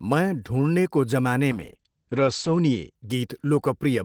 मैं ढुँढने को जमाने में' र 'सोनिए' गीत लोकप्रिय